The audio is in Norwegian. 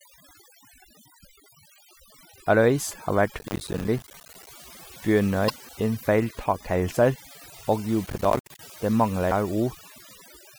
Røys har vært usynlig, Bjørnøy en feiltakelse og Djupedal - der mangler jeg ord.